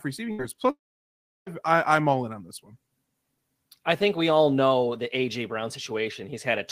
receiving yards plus I, I'm all in on this one. I think we all know the AJ Brown situation. He's had a